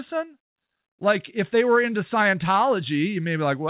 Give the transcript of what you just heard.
person? Like if they were into Scientology, you may be like,